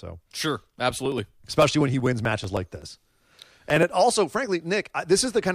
So sure, absolutely, especially when he wins matches like this. And it also, frankly, Nick, I, this is the kind